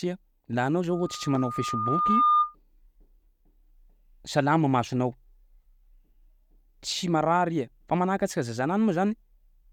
laha anao zao ohatsy tsy manao facebooky salama masonao, tsy marary iha. Fa manahaka antsika zaza anany moa zany